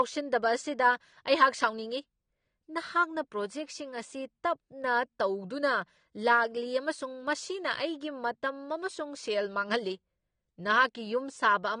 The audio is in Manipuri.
ꯆꯥꯎꯁꯤꯟꯗꯕ ꯑꯁꯤꯗ ꯑꯩꯍꯥꯛ ꯁꯥꯎꯅꯤꯡꯢ ꯫ ꯅꯍꯥꯛꯅ ꯄ꯭ꯔꯣꯖꯦꯛꯁꯤꯡ ꯑꯁꯤ ꯇꯞꯅ ꯇꯧꯗꯨꯅ ꯂꯥꯛꯂꯤ ꯑꯃꯁꯨꯡ ꯃꯁꯤꯅ ꯑꯩꯒꯤ ꯃꯇꯝ ꯑꯃꯁꯨꯡ ꯁꯦꯜ ꯃꯥꯡꯍꯜꯂꯤ, ꯅꯍꯥꯛꯀꯤ ꯌꯨꯝꯁꯥꯕ